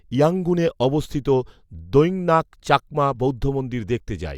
ইয়াংগুনে অবস্থিত দৈংনাকচাকমা বৌদ্ধমন্দির দেখতে যাই